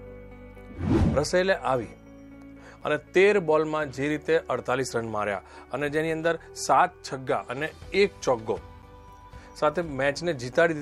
રસેલે આવી અને તેર બોલમાં જે રીતે અડતાલીસ રન માર્યા અને જેની અંદર સાત છગ્ગા અને એક ચોગ્ગો સાથે મેચને જીતાડી